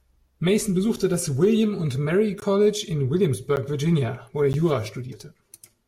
Mason besuchte das William und Mary College in Williamsburg, Virginia, wo er Jura studierte.